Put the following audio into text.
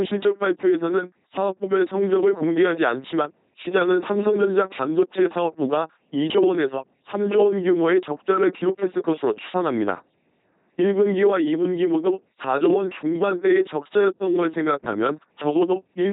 실적 발표에서는 사업부별 성적을 공개하지 않지만 시장은 삼성전자 반도체 사업부가 2조 원에서 3조 원 규모의 적자를 기록했을 것으로 추산합니다. 1분기와 2분기 모두 4조 원 중반대의 적자였던 걸 생각하면 적어도